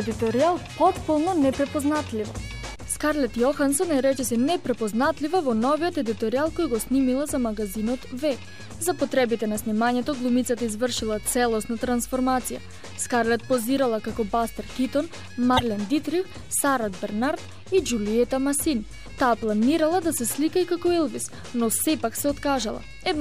едиториал потполно непрепознатливо. Скарлет Јохансон е речиси непрепознатлива во новиот едиториал кој го снимила за магазинот В. За потребите на снимањето, глумицата извршила целосна трансформација. Скарлет позирала како Бастер Китон, Марлен Дитрих, Сарат Бернард и Джулиета Масин. Таа планирала да се слика и како Елвис, но сепак се откажала.